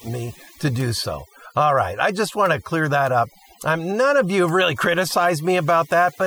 me to do so. All right, I just want to clear that up. Um, none of you have really criticized me about that, but